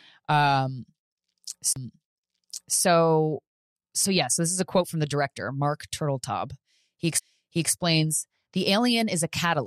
Um, so, so yeah, so this is a quote from the director, Mark Turtletaub. He explains the alien is a catalyst.